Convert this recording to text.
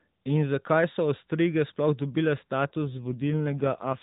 In zakaj so ostrige sploh dobile status vodilnega